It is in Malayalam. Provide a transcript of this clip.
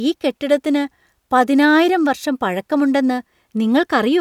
ഈ കെട്ടിടത്തിനു പതിനായിരം വർഷം പഴക്കമുണ്ടെന്ന് നിങ്ങൾക്കറിയോ